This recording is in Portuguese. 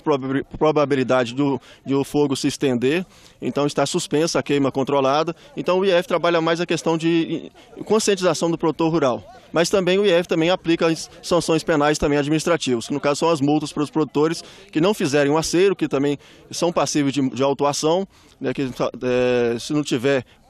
probabilidade do, de o fogo se estender, então está suspensa a queima controlada. Então o IEF trabalha mais a questão de conscientização do produtor rural. Mas também o IEF também aplica sanções penais também administrativas, que no caso são as multas para os produtores que não fizerem o aceiro, que também são passíveis de, de autuação, né, que, é, se não tiver